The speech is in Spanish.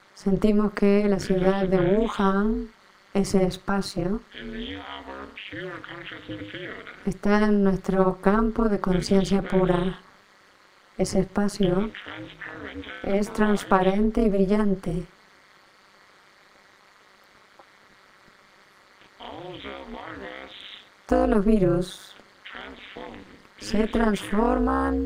Sentimos que la ciudad de Wuhan, ese espacio, está en nuestro campo de conciencia pura. Ese espacio es transparente y brillante. Todos los virus se transforman,